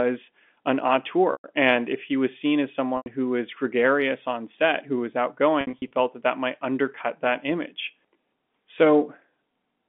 was an auteur. And if he was seen as someone who was gregarious on set, who was outgoing, he felt that that might undercut that image. So